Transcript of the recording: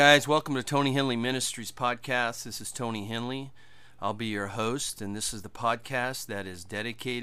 guys, welcome to Tony Hendley Ministries podcast. This is Tony Hendley. I'll be your host, and this is the podcast that is dedicated